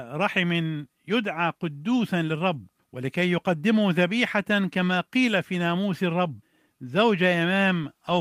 رحم يدعى قدوسا للرب ولكي يقدموا ذبيحة كما قيل في ناموس الرب زوج يمام أو